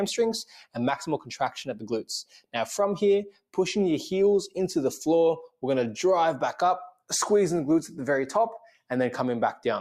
hamstrings and maximal contraction at the glutes. Now from here, pushing your heels into the floor, we're going to drive back up, squeezing the glutes at the very top and then coming back down.